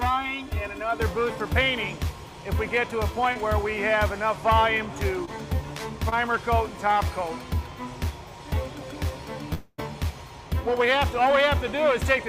drying and another booth for painting if we get to a point where we have enough volume to primer coat and top coat. What we have to, all we have to do is take the